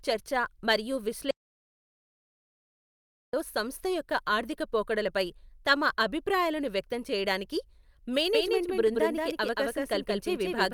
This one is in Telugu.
చర్చ మరియు విశ్లేషణ సంస్థ యొక్క ఆర్థిక పోకడలపై తమ అభిప్రాయాలను వ్యక్తం చేయడానికి మేనేజ్మెంట్ బృందానికి అవకాశం కల్పించే విభాగం.